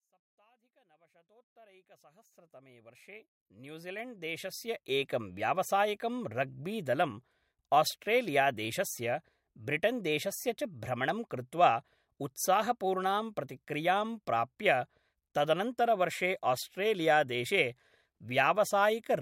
सप्ताधिकनवशतोत्तरैकसहस्रतमे वर्षे न्यूजीलैण्ड्देशस्य एकं व्यावसायिकं रग्बीदलम् आस्ट्रेलियादेशस्य, ब्रिटन्देशस्य च भ्रमणं कृत्वा उत्साहपूर्णां प्रतिक्रियां प्राप्य, तदनन्तरवर्षे आस्ट्रेलियादेशे व्यावसायिकरग्बीलीग्